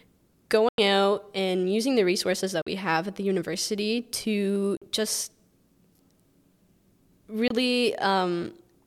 going out and using the resources that we have at the university to just really um,